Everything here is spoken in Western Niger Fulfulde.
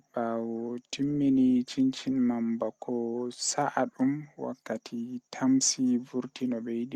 am meedi sawrugo am, O sawri am haala jogugo amana